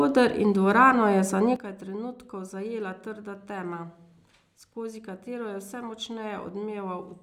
Oder in dvorano je za nekaj trenutkov zajela trda tema, skozi katero je vse močneje odmeval